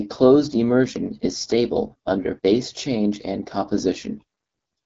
A closed immersion is stable under base change and composition.